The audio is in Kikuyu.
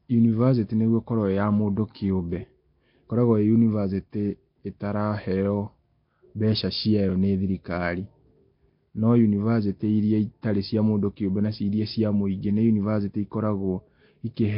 yunibacĩtĩ nĩguo ĩkorwo ĩya mũndũ kĩũmbe, ĩkoragwo ĩ yunibacĩtĩ ĩtaraheyo mbeca ciao nĩ thirikari, no yunibacĩtĩ iria itarĩ cia mũndũ kĩũmbe na ciria cia mũingĩ nĩ yunibacĩtĩ ikoragwo ikĩheyo